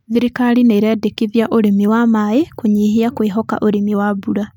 Thirikari niraendekithia ũrĩmi wa maĩ kũnyihia kwĩhoka ũrĩmi wa mbura